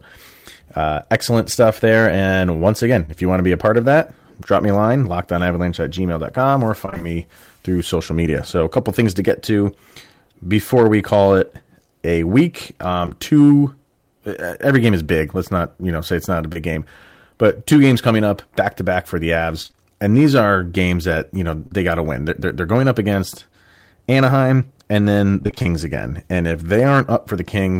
uh, excellent stuff there. And once again, if you want to be a part of that, drop me a line, lockedonavalanche at gmail.com, or find me through social media. So a couple things to get to before we call it a week. Um, two, uh, every game is big. Let's not, you know, say it's not a big game, but two games coming up back to back for the Avs. And these are games that, you know, they got to win. They're, they're, they're going up against Anaheim and then the Kings again. And if they aren't up for the Kings